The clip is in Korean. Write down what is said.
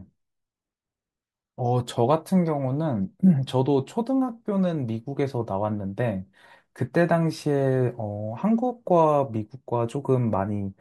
어, 저 같은 경우는, 저도 초등학교는 미국에서 나왔는데, 그때 당시에, 어, 한국과 미국과 조금 많이